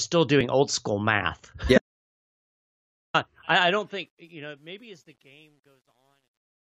still doing old school math yes not I, I, don't think you know. Maybe as the game goes on and as the